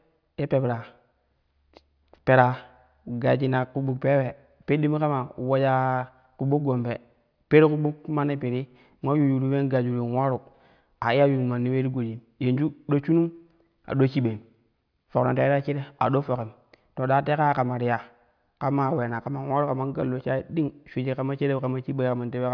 ye pepra, pera gejyina ku buk peewi peɗɗimu kama uleja ku buk gombe, per ku buk ulanni pirii in ula yuyyuru ule in gajuyyu in man a iya yuun manni ulei ti gojim yanʒu a do shimun a do shiɓaim fok no terei shire a do fokim to ɗa teka ua kama ti ya kam maa uleena kaman ularu kaman gel ɗo shayi ding shuiji kama shereb kama shibai kaman tewi